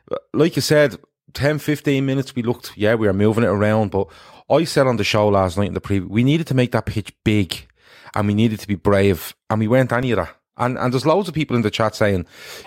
like you said, 10, 15 minutes we looked, yeah, we were moving it around, but I said on the show last night in the preview, we needed to make that pitch big and we needed to be brave and we weren't any of that. And, and there's loads of people in the chat saying,